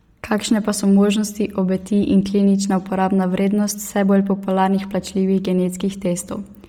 Kakšne pa so možnosti, obeti in klinična uporabna vrednost vse bolj popularnih plačljivih genetskih testov?